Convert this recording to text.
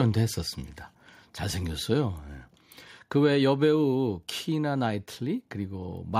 했었습니다. 잘생겼어요. 예. 그외 여배우 키나 나이틀리 그리고